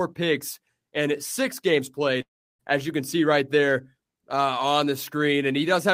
picks, and six games played, as you can see right there uh, on the screen. And he does have